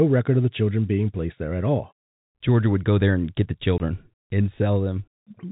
record of the children being placed there at all. Georgia would go there and get the children and sell them.